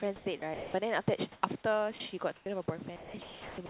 friend said right but then after that she after she got together with her boyfriend and then she came up to me